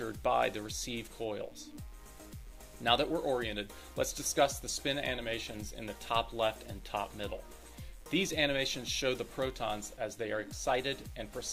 by the receive coils. Now that we're oriented, let's discuss the spin animations in the top left and top middle. These animations show the protons as they are excited and